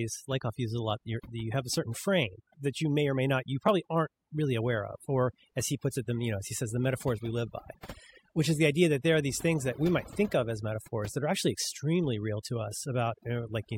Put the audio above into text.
Lakoff uses a lot, you have a certain frame that you may or may not, you probably aren't really aware of, or as he puts it, the you know, as he says, the metaphors we live by, which is the idea that there are these things that we might think of as metaphors that are actually extremely real to us. About you know, like you